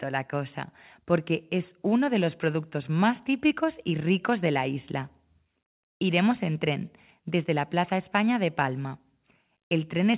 la cosa, porque es uno de los productos más típicos y ricos de la isla. Iremos en tren, desde la Plaza España de Palma. El tren es